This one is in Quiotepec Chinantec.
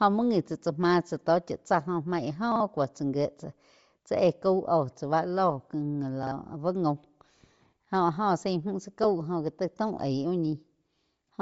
joh muo ngi tsá tsá máh tsá tó cha tsá joh maig áh óh cúo tsá gie tsá tsi éh cau óh chá bá loh bá gaum óh áh joh zaí mju zá cau joh gá taig tau aih úh ñih